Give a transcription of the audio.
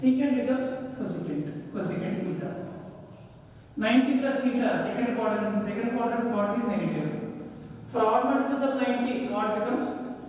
secant becomes cosecant, cosecant theta. 90 plus theta, second quadrant, in second quadrant, cot is negative. For odd multiples of 90, cot becomes